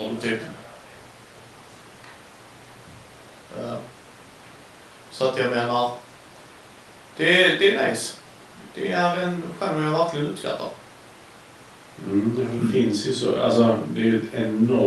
du typ... Uh, så att jag menar, det, det är nice. Det är en genre jag verkligen uppskattar. Mm, ja, för det mm. finns ju så, alltså det är ju ett